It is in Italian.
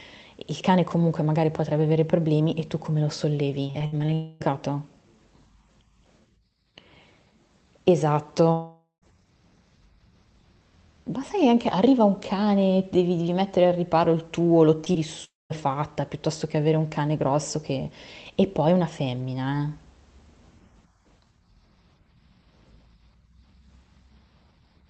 il cane comunque magari potrebbe avere problemi e tu come lo sollevi? Eh, rimane lì bloccato? Esatto. Ma sai che anche arriva un cane, devi, devi mettere al riparo il tuo, lo tiri su, fatta, piuttosto che avere un cane grosso che... E poi una femmina, eh.